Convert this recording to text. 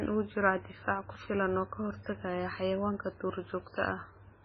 inuu jiro difaac ku filan oo ka hortagga xayawaanka duurjoogta ah.